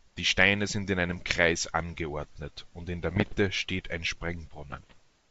Die Steine sind in einem Kreis angeordnet und in der Mitte steht ein Springbrunnen.